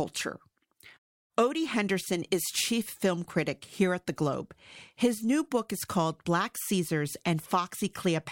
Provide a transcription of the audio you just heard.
culture? Odie Henderson is chief film critic here at The Globe. His new book is called Black Caesars and Foxy